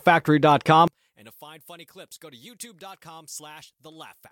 laughfactory.com and to find funny clips, go to youtube.com slash the Laugh